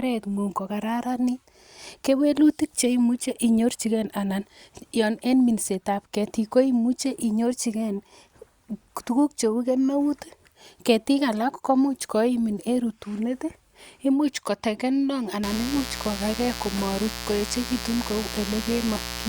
mbaret ng'ung kokararanit kewelutik cheimuche inyorchigee anan yon en minset ab ketik koimuche inyorchigee tuguk cheu kemeut ketik alak koimuch koimin en rutunet ih imuch koteken long anan imuch kokagee komorut koeechekitun kou elekemokyinigee